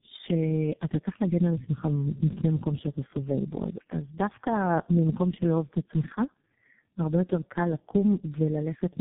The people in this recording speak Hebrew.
שאתה צריך להגן על עצמך מפני מקום שאתה סובל בו, אז, אז דווקא ממקום של לאהוב את עצמך, הרבה יותר קל לקום וללכת